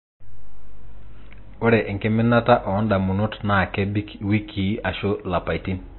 Ore enkiminata ondamunot naa kebik wikii ashu lapaitin.